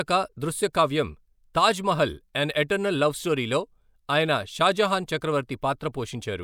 దృశ్యకావ్యం Taj Mahal, an eternal love స్టోరీ'లో ఆయన షాజహాన్ చక్రవర్తి పాత్ర పోషించారు.